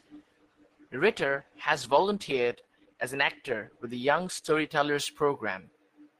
Ritter has volunteered as an actor with the Young Storytellers Program.